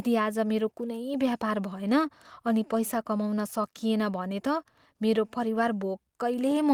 यदि आज मेरो कुनै व्यापार भएन अनि पैसा कमाउन सकिएन भने त मेरो परिवार भोकैले